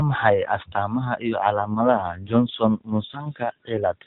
maxay astamaha iyo calaamadaha Johnson Munsonka cilaad?